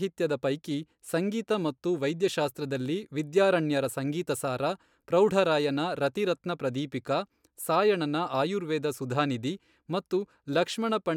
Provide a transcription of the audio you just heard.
ಸಾಹಿತ್ಯದ ಪೈಕಿ, ಸಂಗೀತ ಮತ್ತು ವೈದ್ಯಶಾಸ್ತ್ರದಲ್ಲಿ ವಿದ್ಯಾರಣ್ಯರ ಸಂಗೀತಸಾರ, ಪ್ರೌಢ ರಾಯನ ರತಿರತ್ನಪ್ರದೀಪಿಕಾ, ಸಾಯಣನ ಆಯುರ್ವೇದ ಸುಧಾನಿಧಿ ಮತ್ತು ಲಕ್ಷ್ಮಣ